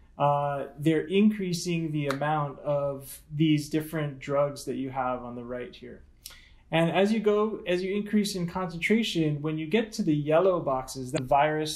uh, they're increasing the amount of these different drugs that you have on the right here. And as you go, as you increase in concentration, when you get to the yellow boxes, the virus